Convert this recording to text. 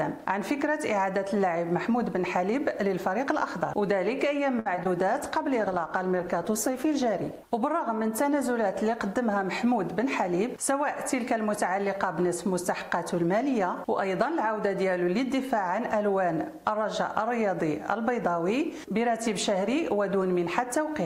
عن فكرة إعادة اللاعب محمود بن حليب للفريق الأخضر وذلك أيام معدودات قبل إغلاق الميركاتو الصيفي الجاري وبالرغم من التنازلات اللي قدمها محمود بن حليب سواء تلك المتعلقة بنصف مستحقاته المالية وأيضا العودة ديالو للدفاع عن ألوان الرجاء الرياضي البيضاوي براتب شهري ودون منحة توقيع